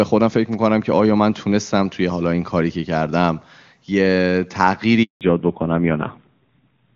به خودم فکر میکنم که آیا من تونستم توی حالا این کاری که کردم یه تغییری ایجاد بکنم یا نه